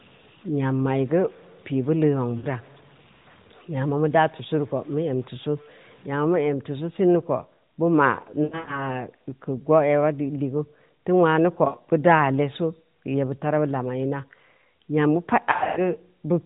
nyam mai geu, pii bu leu zongbara, nyama mu daa tusu reu ko mu em tusu, nyama mu em tusu sin neu ka mu ma’ ina keu go’ yeba liuu, teu nwanu ko bud aa lesu yebbid dabu lama ina nyam geu pad areu geu bu